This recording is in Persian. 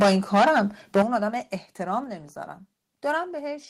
با این کارم به اون آدم احترام نمیذارم دارم بهش